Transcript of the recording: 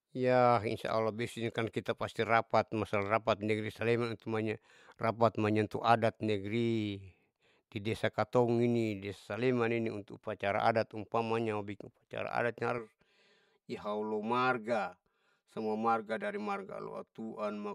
Iya insya allah besok ni kan kita pasti rapat masalah rapat negeri saleman rapat menyentuh adat negeri di desa katong ini di desa saleman ini upacara adat umpanya mau bikin upacara adat harus iahulo marga samua marga dari marg aloatuan,